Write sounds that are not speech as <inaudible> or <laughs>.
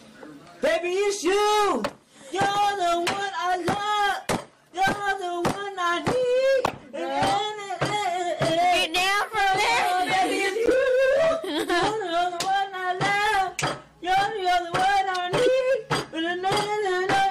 <laughs> Baby, it's you.